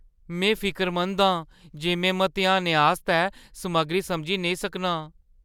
में फिकरमंद ऐ जे में मतेहानै आस्तै समग्गरी समझी नेईं सकनां।